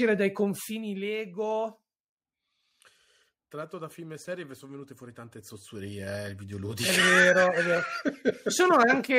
dai confini Lego, tratto da film e serie vi sono venute fuori tante zozzurie eh, il video ludico è vero, è vero. sono